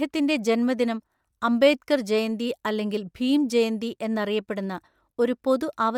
അദ്ദേഹത്തിന്റെ ജന്മദിനം അംബേദ്കർ ജയന്തി അല്ലെങ്കിൽ ഭീം ജയന്തി എന്നറിയപ്പെടുന്ന ഒരു പൊതു